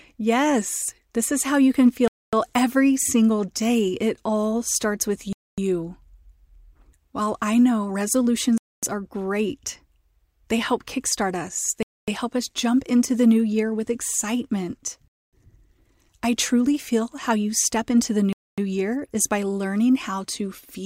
yes, this is how you can feel every single day. It all starts with you. While I know resolutions are great, they help kickstart us, they help us jump into the new year with excitement. I truly feel how you step into the new year is by learning how to